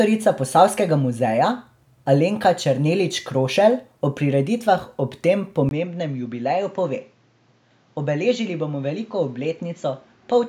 Posavskega muzeja Alenka Černelič Krošelj o prireditvah ob tem pomembnem jubileju pove: 'Obeležili bomo veliko obletnico, pol